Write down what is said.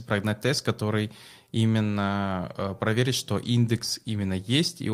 прогнать тест, который именно э, проверит, что индекс именно есть, и